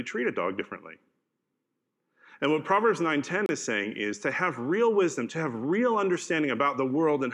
treat a dog differently. And what Proverbs 9:10 is saying is to have real wisdom, to have real understanding about the world and